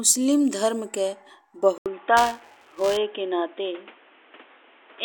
मुस्लिम धर्म के बहुलता होखे के नाते